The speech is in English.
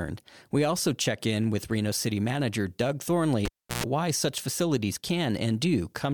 We also check in with Reno City Manager Doug Thornley why such facilities can and do come